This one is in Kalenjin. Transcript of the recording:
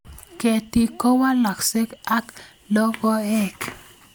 Ketik kowalakse ak logoek